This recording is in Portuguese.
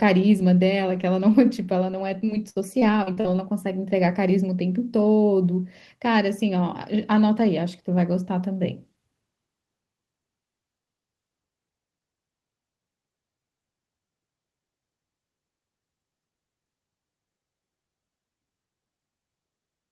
carisma dela, que ela não, tipo, ela não é muito social, então ela não consegue entregar carisma o tempo todo. Cara, assim, ó, anota aí, acho que tu vai gostar também.